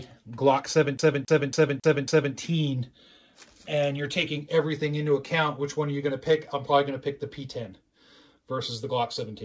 Glock 17, and you're taking everything into account, which one are you going to pick? I'm probably going to pick the P10 versus the Glock 17.